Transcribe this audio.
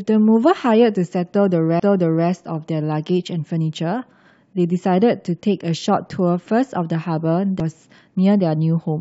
the mover hired to settle the rest of their luggage and furniture they decided to take a short tour first of the harbour that was near their new home